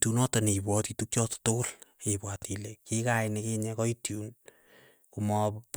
notok ne ipwoti tukchotok tukul. ipwat ile kikaya nikinye koit yuun, komaporok